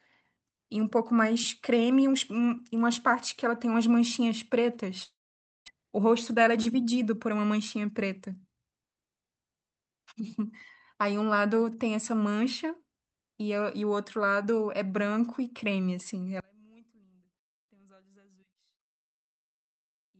e um pouco mais creme, e uns- um- e umas partes que ela tem umas manchinhas pretas. O rosto dela é dividido por uma manchinha preta. Aí um lado tem essa mancha E, eu- e o outro lado é branco e creme, assim. Ela é muito linda. Tem os olhos azuis. E ela é